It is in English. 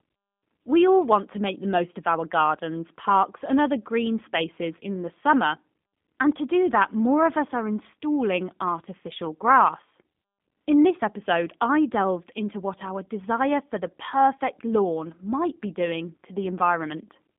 We all want to make the most of our gardens, parks, and other green spaces in the summer. And to do that, more of us are installing artificial grass. In this episode, I delved into what our desire for the perfect lawn might be doing to the environment.